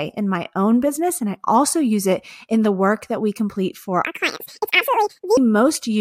in my own business and I also use it in the work that we complete for our clients. It's absolutely the most